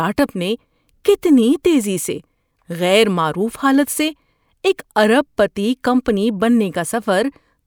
اپ نے کتنی تیزی سے غیر معروف حالت سے ایک ارب پتی کمپنی بننے کا سفر